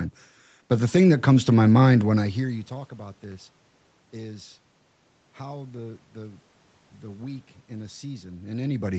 But the thing that comes to my mind when I hear you talk about this is how the the the week in a season, in anybody's